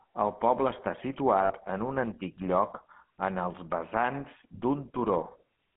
El poble està situat en un antic lloc en els vessants d'un turó.